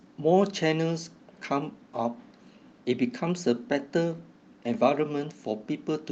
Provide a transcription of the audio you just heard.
more channels come up it becomes a better environment for people to